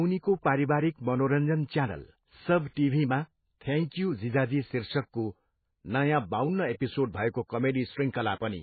सोनीको पारिवारिक मनोरञ्जन च्यानल, सब टिभीमा थ्यान्ङक्यू जीजाजी शीर्षकको नयाँ बाउन्न एपिसोड भएको कमेडी श्रृङ्खला पनि